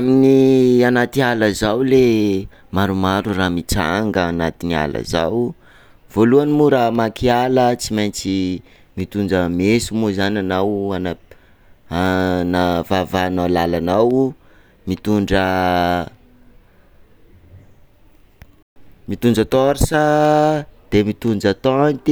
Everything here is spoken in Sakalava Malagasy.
amin'ny anaty zao ley, maromaro raha mitranga anatin'ala zao, voalohany moa raha hamaky ala tsy maintsy mitondra meso moa zany anao hana- h hanavahanao lalanao, mitondra mitondra torche, de mitondra tente